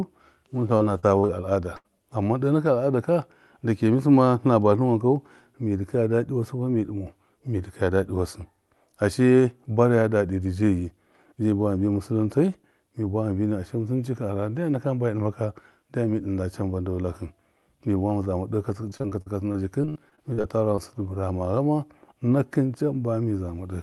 mɨn tlawana tawi al. ada, amman de naka al. ad aka dake mi sɨmma tlɨna batlɨn wankau, mi dikaye dadɨwasɨ wani midɨmau mi dɨkaja daɨ wasɨ ashe baraya daɗɨ dɨ deyi je miye buwa mibi musuluntawa mi buwama mibi nayau ashe musulunci kɨn anara ndyam nake hamba mi dɨma ka ndyam mi dɨnda camba dɔlakɨ mi buwa zama de katsɨ-de can katsɨka tsɨna jɨkɨn, midata rawa ghɨnsɨ dɨ birama ghama nakɨn canbami zama de